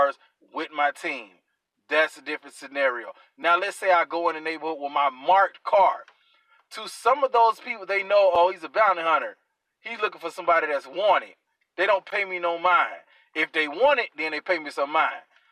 with my team. That's a different scenario. Now, let's say I go in the neighborhood with my marked car. To some of those people, they know, oh, he's a bounty hunter. He's looking for somebody that's wanted. They don't pay me no mind. If they want it, then they pay me some mind.